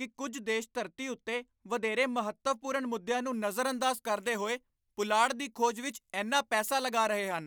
ਕਿ ਕੁਝ ਦੇਸ਼ ਧਰਤੀ ਉੱਤੇ ਵਧੇਰੇ ਮਹੱਤਵਪੂਰਨ ਮੁੱਦਿਆਂ ਨੂੰ ਨਜ਼ਰਅੰਦਾਜ਼ ਕਰਦੇ ਹੋਏ ਪੁਲਾੜ ਦੀ ਖੋਜ ਵਿੱਚ ਇੰਨਾ ਪੈਸਾ ਲਗਾ ਰਹੇ ਹਨ।